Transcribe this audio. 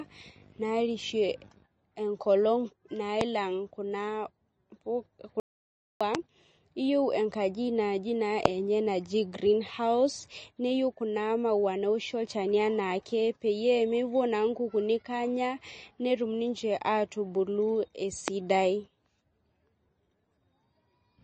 narishie ekolong nailang kuna iyieu enkaji enye naji green house neyieu kuna imaua newoshi olchani enaake peyie mepuo naa kukunik awok netum ninche atubulu esidai.